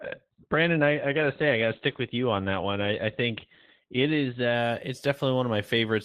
uh, Brandon, I, I gotta say, I gotta stick with you on that one. I, I think it is. Uh, it's definitely one of my favorites